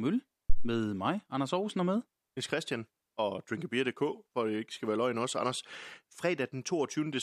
Møl med mig, Anders Aarhusen er med. Hvis Christian og drinkabeer.dk, for det ikke skal være løgn også, Anders. Fredag den 22.